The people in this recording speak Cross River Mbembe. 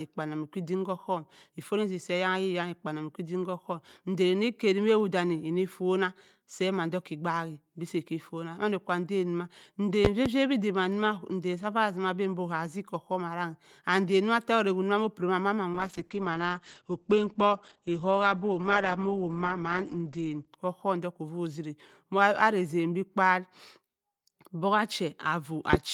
Okka-anamm kidim ohohm ofunna osu si iyan-gha k iyan obiro dim ohohum nndan akari awott danni enni afo nna se mandok ke obaak-e be se kk afonnna mando ka nndan waa, nndan va-ovayi dann wah-wau kava ben bo azik k’ohohm arranng and nndan wa ttewott awott do ma piyri ma, man se kimman-e okpa-kpo ehp wa do manda mo owop ma, nndan ohoum m’kovo zyri ara nnzan be kpat bogua che a’vu achi